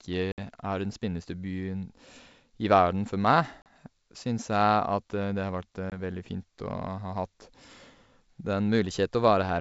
ikke er den spenneste byen i verden for meg, syns jeg at det har vært veldig fint å ha hatt den mulighet å være her.